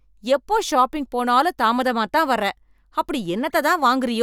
எப்போ ஷாப்பிங் போனாலும் தாமதமாதான் வர, அப்படி என்னத்த தான் வாங்குரியோ?